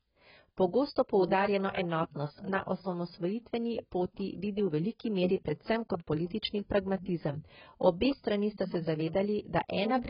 Pogosto poudarjeno enotnost na osamosvojitveni poti vidi v veliki meri predvsem kot politični pragmatizem: 'Obe strani sta se zavedali, da ena